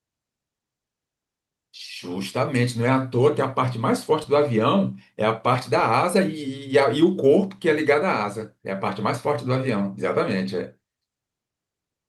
Justamente, não é à toa que a parte mais forte do avião é a parte da asa e, e a- e o corpo que é ligado à asa. É a parte mais forte do avião, exatamente. é.